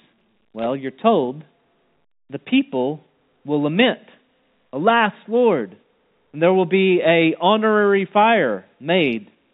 Well, you're told the people will lament, Alas, Lord, and there will be a honorary fire made